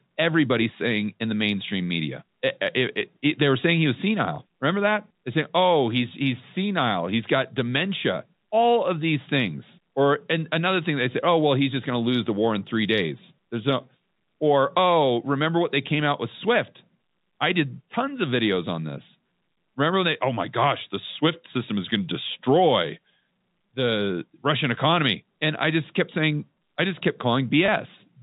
everybody saying in the mainstream media? It, it, it, they were saying he was senile. Remember that? They saying, "Oh, he's he's senile. He's got dementia." All of these things. Or and another thing they said, "Oh, well, he's just going to lose the war in three days." There's no, or oh, remember what they came out with Swift? I did tons of videos on this. Remember when they, oh my gosh, the SWIFT system is going to destroy the Russian economy. And I just kept saying, I just kept calling BS,